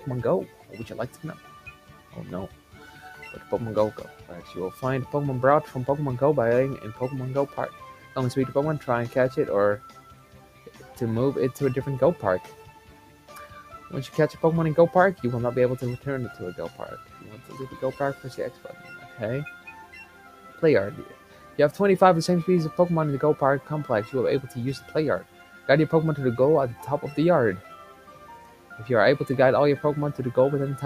Pokemon Go. would you like to know? Oh no. But Pokemon Go Go. Right, you will find a Pokemon brought from Pokemon Go by laying in Pokemon Go Park. Long sweet Pokemon, try and catch it or to move it to a different Go Park. Once you catch a Pokemon in Go Park, you will not be able to return it to a Go Park. You want to leave the Go Park, press the X button. Okay. Playyard. If you have 25 of the same species of Pokemon in the Go Park complex, you will be able to use the Playyard. yard. Guide your Pokemon to the goal at the top of the yard. If you are able to guide all your Pokemon to the goal within the